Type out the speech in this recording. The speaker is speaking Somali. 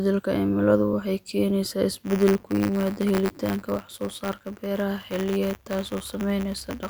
cimiladu waxay keenaysaa isbeddel ku yimaada helitaanka wax soo saarka beeraha xilliyeed, taasoo saameynaysa